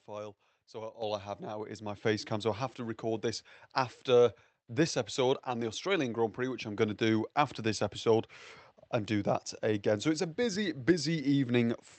file. So all I have now is my face cam. So I have to record this after this episode and the Australian Grand Prix, which I'm going to do after this episode and do that again. So it's a busy, busy evening